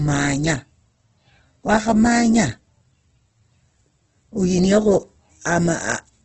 nomanya wakhamanya ohoniekho ama